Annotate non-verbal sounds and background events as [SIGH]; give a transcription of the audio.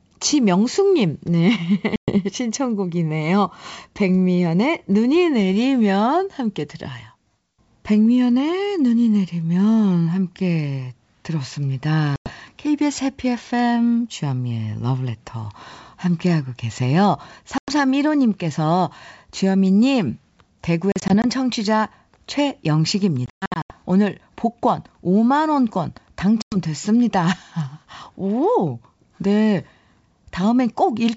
지명숙님, 네. [LAUGHS] 신청곡이네요. 백미연의 눈이 내리면 함께 들어요. 백미연의 눈이 내리면 함께 들었습니다. KBS 해피 FM 주현미의 러브레터 함께하고 계세요. 3315님께서 주현미님, 대구에 사는 청취자 최영식입니다. 오늘 복권 5만원권 당첨됐습니다. [LAUGHS] 오, 네. 다음엔 꼭 1등